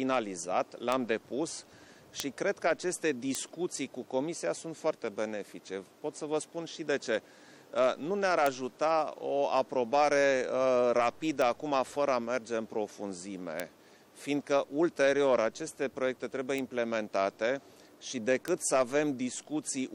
finalizat, l-am depus și cred că aceste discuții cu Comisia sunt foarte benefice. Pot să vă spun și de ce. Uh, nu ne-ar ajuta o aprobare uh, rapidă acum fără a merge în profunzime, fiindcă ulterior aceste proiecte trebuie implementate și decât să avem discuții